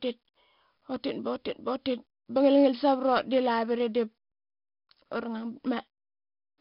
utit, but it, butit butit butit ba ngilngil savrut lavit i diip ura nang bat